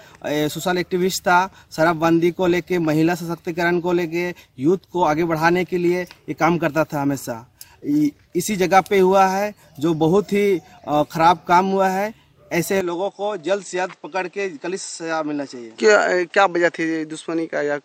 social activist था शराबबंदी को लेके महिला सशक्तिकरण को लेके यूथ को आगे बढ़ाने के लिए ये काम करता था हमेशा इसी जगह पे हुआ है जो बहुत ही खराब काम हुआ है ऐसे लोगों को जल्द से जल्द पकड़ के कली सजा मिलना चाहिए क्या क्या वजह थी दुश्मनी का या